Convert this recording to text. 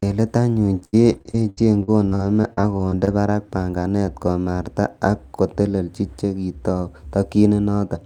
Elet anyun, che echen konome ak konde barak pang'anet komarta, ak kotelelchi che kitau tokyin inoton.